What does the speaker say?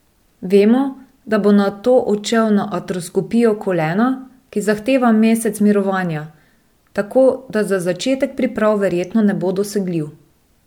Vemo, da bo nato odšel na artroskopijo kolena, ki zahteva mesec mirovanja, tako da za začetek priprav verjetno ne bo dosegljiv.